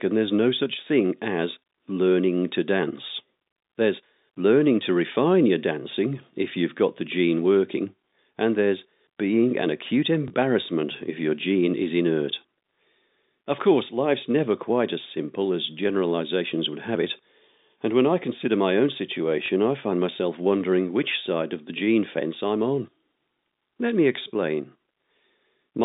there's no such thing as learning to dance. There's learning to refine your dancing if you've got the gene working, and there's being an acute embarrassment if your gene is inert. Of course, life's never quite as simple as generalizations would have it, and when I consider my own situation, I find myself wondering which side of the gene fence I'm on. Let me explain. My